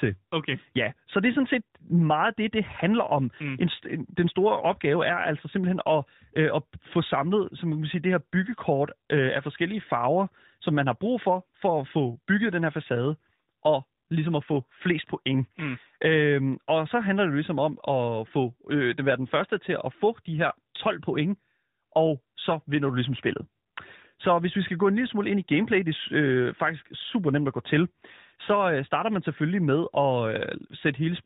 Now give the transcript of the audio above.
til. Okay. Ja, så det er sådan set meget det, det handler om. Mm. En, en, den store opgave er altså simpelthen at, øh, at få samlet, som man kan sige, det her byggekort øh, af forskellige farver, som man har brug for, for at få bygget den her facade, og ligesom at få flest point. Mm. Øhm, og så handler det ligesom om at få øh, det være den første til at få de her 12 point, og så vinder du ligesom spillet. Så hvis vi skal gå en lille smule ind i gameplay, det er øh, faktisk super nemt at gå til, så øh, starter man selvfølgelig med at øh, sætte hele